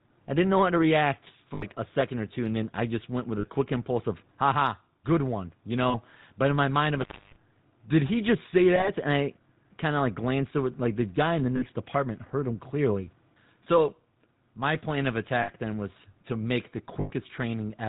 I didn't know how to react for like a second or two, and then I just went with quick impulse of, haha, good one, you know? But in my mind, I did he just say that? And I kind of like glanced over, like the guy in the next apartment heard him clearly. So my plan of attack then was to make the quickest training